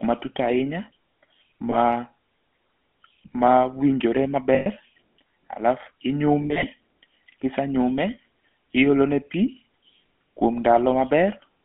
matut ahinya ma ma winjore maber alafu inyume. Kisenyume iolo ne pii kuom ndalo maber.